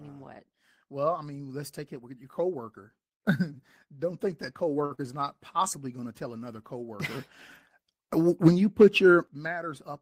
what? Well, I mean, let's take it with your coworker. don't think that coworker is not possibly going to tell another coworker. when you put your matters up